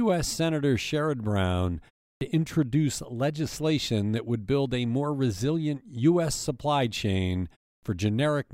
U.S. Senator Sherrod Brown to introduce legislation that would build a more resilient U.S. supply chain for generic